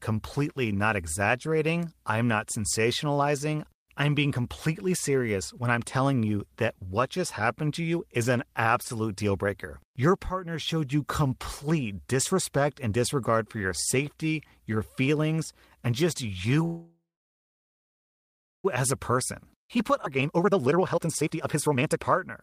completely not exaggerating. I am not sensationalizing. I'm being completely serious when I'm telling you that what just happened to you is an absolute deal breaker. Your partner showed you complete disrespect and disregard for your safety, your feelings, and just you as a person. He put game over the literal health and safety of his romantic partner.